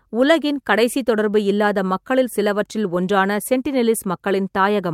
உலகின் கடைசி தொடர்பு இல்லாத மக்களில் சிலவற்றில் ஒன்றான சென்டினெலிஸ் மக்களின்